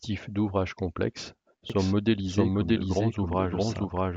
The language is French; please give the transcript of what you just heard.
d’ouvrages complexes sont modélisés comme de grands ouvrages simples.